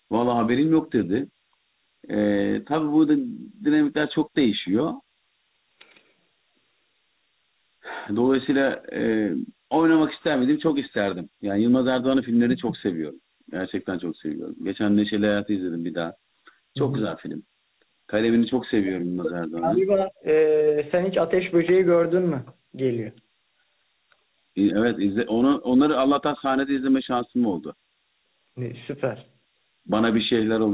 Valla haberim yok dedi. E, tabii bu da dinamikler çok değişiyor. Dolayısıyla e, oynamak ister miydim? Çok isterdim. Yani Yılmaz Erdoğan'ın filmlerini çok seviyorum. Gerçekten çok seviyorum. Geçen Neşeli Hayat'ı izledim bir daha. Çok Hı-hı. güzel film. Kalemini çok seviyorum Yılmaz Erdoğan'ı. Galiba e, sen hiç Ateş Böceği gördün mü? Geliyor. E, evet izle onu onları Allah'tan sahnede izleme şansım oldu. E, süper. Bana bir şeyler